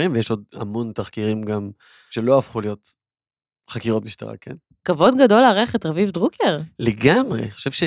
ויש עוד המון תחקירים גם שלא הפכו להיות חקירות משטרה, כן? כבוד גדול לארח את רביב דרוקר. לגמרי, אני חושב